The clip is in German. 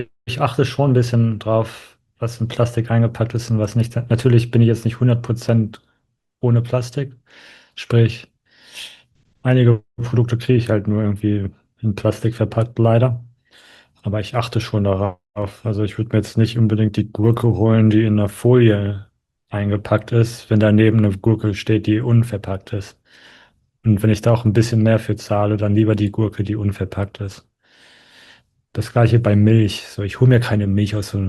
ich, ich achte schon ein bisschen drauf, was in Plastik eingepackt ist und was nicht. Natürlich bin ich jetzt nicht hundert Prozent ohne Plastik. Sprich, einige Produkte kriege ich halt nur irgendwie in Plastik verpackt, leider. Aber ich achte schon darauf. Also ich würde mir jetzt nicht unbedingt die Gurke holen, die in der Folie eingepackt ist, wenn daneben eine Gurke steht, die unverpackt ist. Und wenn ich da auch ein bisschen mehr für zahle, dann lieber die Gurke, die unverpackt ist. Das gleiche bei Milch. So, ich hole mir keine Milch aus so